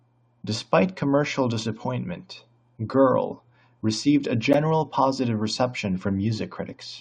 Despite commercial disappointment, "Girl" received a generally positive reception from music critics.